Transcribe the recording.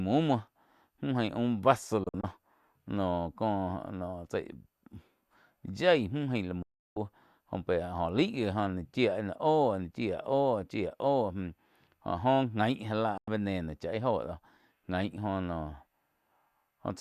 mú muo có vaso la noh, noh cóh chaih yaíh múh ain la mui gau joh oh laig gi oh laih oh ni chía, chía oh jo oh jain já lah veneno chá ih jo do gain jo noh oh